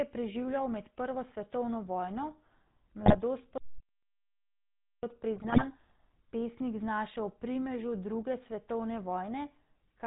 je preživljal med prvo svetovno vojno, mladost kot priznan pesnik znašel v primežu druge svetovne vojne,